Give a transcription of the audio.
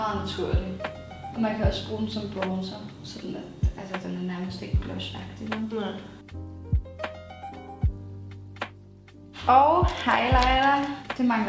meget naturlig. Og man kan også bruge den som bronzer, så den er, altså, den er nærmest ikke blush-agtig. Nej. Og highlighter. Det mangler